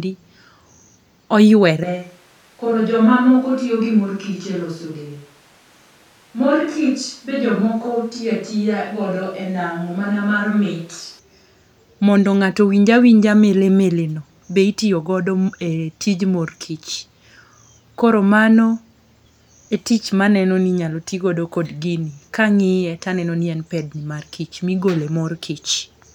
oywere. Koro jomamoko tiyo gi mor kich e loso del. Mor kich be jomoko tiyo atiya godo e nang'o mana mar mit, mondo ng'ato owinj awinja mili milini, be itiyo godo e tij mor kich. Koro mano e tich maneno ni inyalo ti godo kod gini kang'iye taneno ni en pedni mar kich, migole mor kich.